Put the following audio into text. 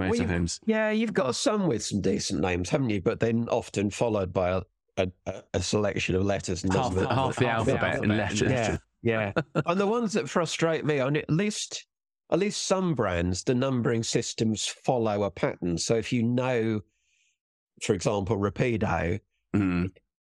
motorhomes. Well, yeah, you've got some with some decent names, haven't you? But then often followed by a a, a selection of letters. Half the, half the alphabet in letters. Yeah, yeah. and the ones that frustrate me, on at least at least some brands, the numbering systems follow a pattern. So if you know, for example, Rapido, mm.